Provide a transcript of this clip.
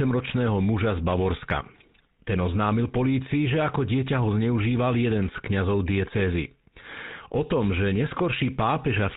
muža z Bavorska. Ten oznámil polícii, že ako dieťa ho zneužíval jeden z kňazov diecézy. O tom, že neskorší pápež a